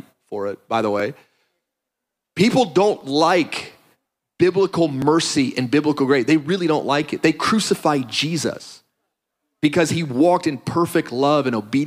for it, by the way. People don't like biblical mercy and biblical grace. They really don't like it. They crucify Jesus because he walked in perfect love and obedience